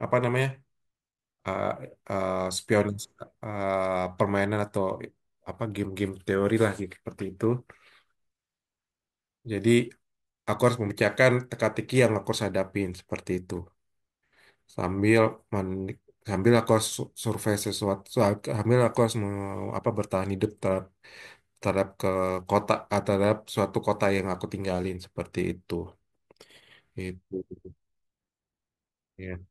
apa namanya uh, uh, spion uh, permainan atau apa game-game teori lah gitu, seperti itu jadi aku harus memecahkan teka-teki yang aku harus hadapin seperti itu sambil men- sambil aku harus su- survei sesuatu sambil aku harus me- apa bertahan hidup dalam terhadap ke kota ah, terhadap suatu kota yang aku tinggalin seperti itu itu ya